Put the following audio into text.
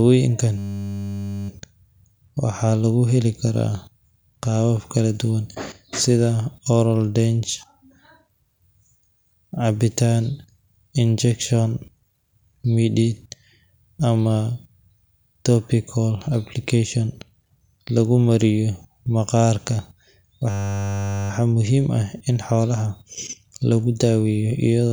Daawooyinkaan waxaa lagu heli karaa qaabab kala duwan sida oral drench (cabitaan), injection (mudid), ama topical application (lagu mariyo maqaarka). Waxaa muhiim ah in xoolaha lagu daweeyo iyadoo